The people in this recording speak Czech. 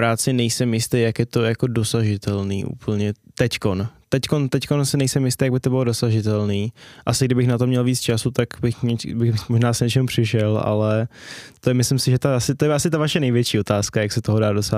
si nejsem jistý, jak je to jako dosažitelný úplně teďkon. Teďkon, teďkon si nejsem jistý, jak by to bylo dosažitelný. Asi kdybych na to měl víc času, tak bych, něč, bych možná s něčím přišel, ale to je, myslím si, že ta, asi, to je asi ta vaše největší otázka, jak se toho dá